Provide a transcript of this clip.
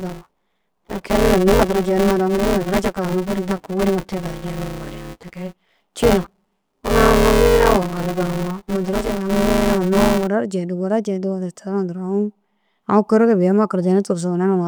dagu tike ini niima numa duro jenimoore amma niima duro cika ini daku wuruŋa te daa jenimoore teke. Ciina unu amma migina warum gonumoo amma duro cika migina hinnoo wura jeyinto restôra duro au kirige bêi au kirene tigiso ina